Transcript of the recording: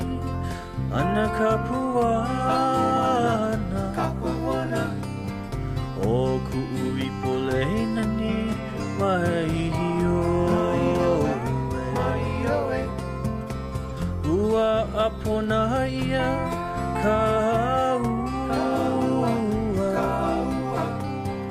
ana ka pua ana ka pua na o ku i pole nani mai i o apona ia ka ua